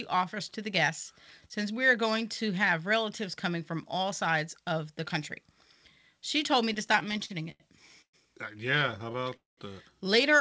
offers to the guests since we are going to have relatives coming from all sides of the country. She told me to stop mentioning it. Uh, yeah, how about that? Later,